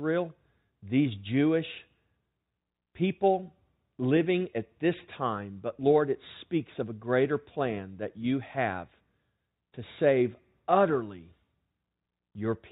Israel, these Jewish people living at this time, but Lord, it speaks of a greater plan that you have to save utterly your